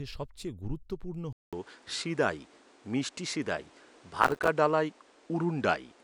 সবচেয়ে গুরুত্বপূর্ণ হল সীদাই, মিষ্টি সীদাই, ভার্কাডালাই উরুন্ডাই।